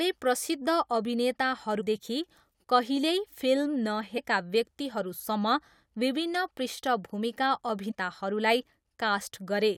प्रसिद्ध अभिनेताहरूदेखि कहिल्यै फिल्म नहेरेका व्यक्तिहरूसम्म विभिन्न पृष्ठभूमिका अभिनेताहरूलाई कास्ट गरे।